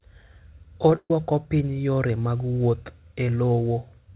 Oduoko piny yore mag wuoth e lowo.